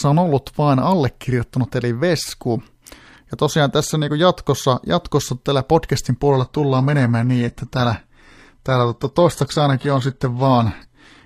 on ollut vain allekirjoittanut eli Vesku. Ja tosiaan tässä niin jatkossa, jatkossa tällä podcastin puolella tullaan menemään niin, että täällä täällä tota, toistaiseksi ainakin on sitten vaan,